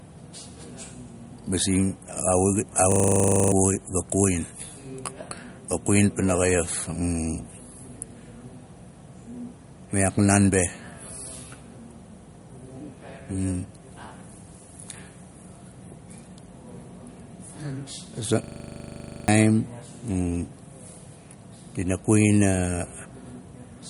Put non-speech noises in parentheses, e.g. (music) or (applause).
(hesitation) kawin pana xaiaf (hesitation) ma iyaak naan be (hesitation) a za- taaim (hesitation) (noise) dina kuwin a-